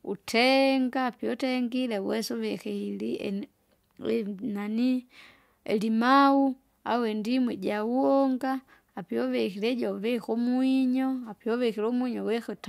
utenga apitengire uwesa uvike ili- ini- ivinanii ilimau au indimu ijawunga, apyu uvikire ijo uvika umwinyo apyu uvikire umwinyo uvika